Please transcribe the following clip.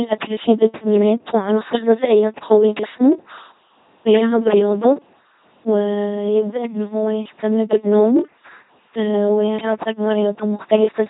اكل فيه ڤيتامينات و عناصر غذائية تقوي جسمه و يلعب رياضة يبدأ انه هو يهتم بالنوم و يلعب أنواع رياضة مختلفة